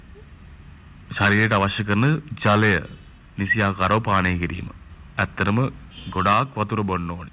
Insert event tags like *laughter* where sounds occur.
*hesitation* ශරීරයට අවශ්‍ය කරන *hesitation* ජලය *hesitation* නිසියාකාරව පානය කිරීම. ඇත්තටම *hesitation* ගොඩාක් වතුර බොන්න ඕනේ.